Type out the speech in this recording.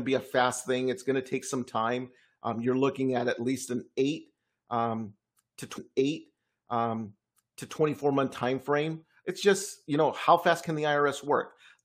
to be a fast thing. It's going to take some time. Um, you're looking at at least an eight um, to 24 month time frame. It's just you know how fast can the IRS work?